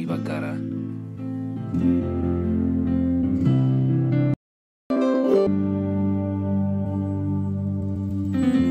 ibagara